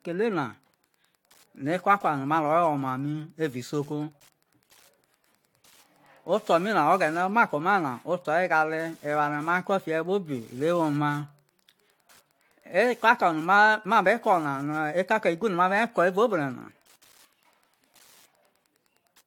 Kele na no ekwakwa no̠ ma ro yo̠ oma mi erao isoko. Oto mi na oghe̠ne̠ ma ko mai na oto̠ egh ale e ware no̠ ma ko fiye̠ kpobi ire woma, eka ko̠ no̠ ma be ko̠ no ekako̠ igu na no̠ ma be ko na